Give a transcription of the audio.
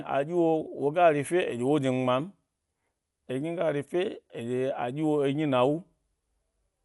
a ɗyiwo woga ri fye eɗye wo jnigbma m, egni ga ri fye eɗye aɗyi wo egni nawu